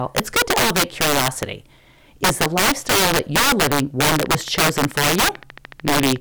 it's good to elevate curiosity. Is the lifestyle that you're living one that was chosen for you? Maybe